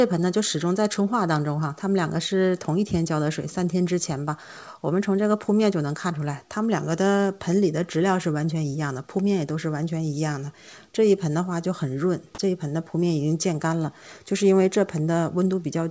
盆呢，就始终在春化当中哈。它们两个是同一天浇的水，三天之前吧。我们从这个铺面就能看出来，它们两个的盆里的质量是完全一样的，铺面也都是完全一样的。这一盆的话就很润，这一盆的铺面已经见干了，就是因为这盆的温度比较